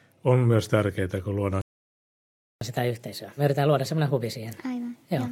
on myös tärkeitä, kun luodaan sitä yhteisöä. Me yritetään luoda semmoinen hubi siihen. Aivan, joo. joo.